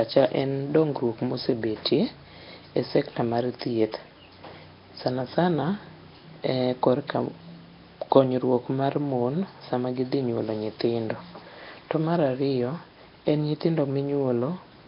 pacha en dongruok mosebetie e sekta mar thieth, sana sana korka konyruok mar mon sama gidhi nyuolo nyithindo. To mar ariyo en nyithindo minyuolo